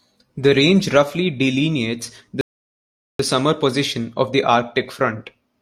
The range roughly delineates the summer position of the Arctic front.